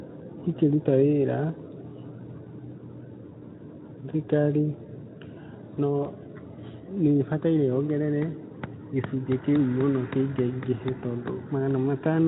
ĩkĩruta wĩra. Thirikari nĩ ĩbataire yongerere gĩcunjĩ kĩu mũno kĩingaingĩhe tondũ magana matano